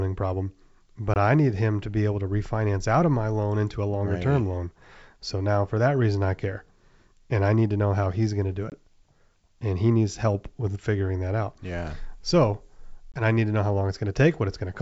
problem, but I need him to be able to refinance out of my loan into a longer right. term loan. So now, for that reason, I care, and I need to know how he's going to do it, and he needs help with figuring that out. Yeah. So, and I need to know how long it's going to take, what it's going to